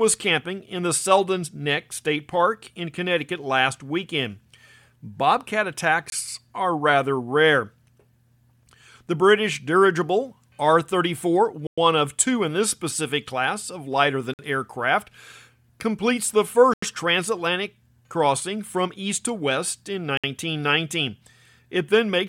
was camping in the Selden's Neck State Park in Connecticut last weekend. Bobcat attacks are rather rare. The British dirigible R 34, one of two in this specific class of lighter than aircraft, completes the first transatlantic crossing from east to west in 1919. It then makes